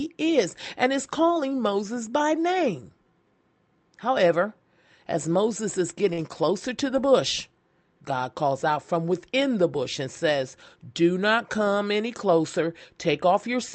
is and is calling Moses by name. However, as Moses is getting closer to the bush, God calls out from within the bush and says, Do not come any closer. Take off your